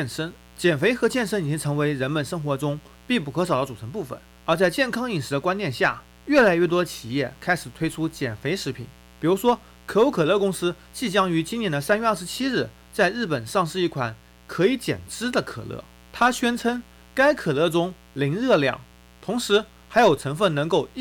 身。减肥和健身已经成为人们生活中必不可少的组成部分。而在健康饮食的观念下，越来越多的企业开始推出减肥食品。比如说，可口可乐公司即将于今年的三月二十七日在日本上市一款可以减脂的可乐。它宣称该可乐中零热量。同时还有成分能够